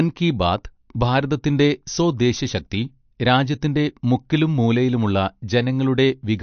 മന് കീ ബാത്ത് ഭാരതത്തിന്റെ സോദ്ദേശ്യശക്തി, രാജ്യത്തിന്റെ മുക്കിലും മൂലയിലുമുള്ള ജനങ്ങളുടെ